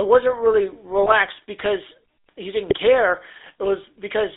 it wasn't really relaxed because he didn't care. It was because